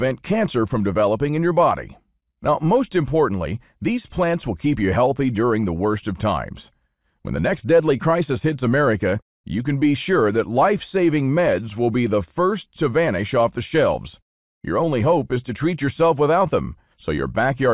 prevent cancer from developing in your body. Now, most importantly, these plants will keep you healthy during the worst of times. When the next deadly crisis hits America, you can be sure that life-saving meds will be the first to vanish off the shelves. Your only hope is to treat yourself without them, so your backyard